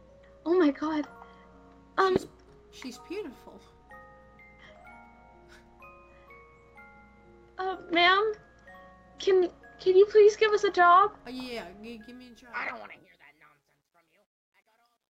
Oh my god. Um. She's, she's beautiful. Uh, ma'am, can can you please give us a job? Uh, yeah, give me a job. I don't want to hear that nonsense from you. I got all